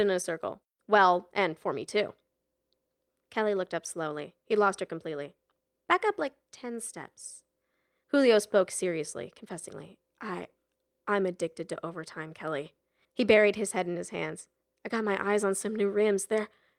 in a circle. Well, and for me too. Kelly looked up slowly. He lost her completely. Back up like ten steps. Julio spoke seriously, confessingly. I I'm addicted to overtime, Kelly. He buried his head in his hands. I got my eyes on some new rims. They're